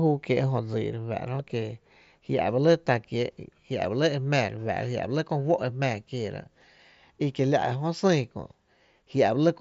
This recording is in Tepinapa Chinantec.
júú kiee’ jö dsii re fáá’ra jö nɇ, ki jia’ ba lɇ tá kiee’ jia’ ba lɇ e jmⱥⱥ re fáá’ra, jia’ ba lɇ ko juó’ e jmⱥⱥ kieera i kiela’ ba jö sÿÿ kö’ jiá’ ba lɇ